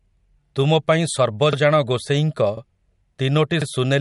ତୁମପାଇଁ ସର୍ବଜାଣ ଗୋସେଇଁଙ୍କ, ତିନୋଟି ସୁନେଲି